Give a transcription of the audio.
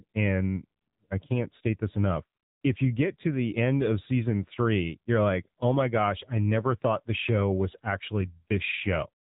And I can't state this enough if you get to the end of season three, you're like, oh my gosh, I never thought the show was actually this show.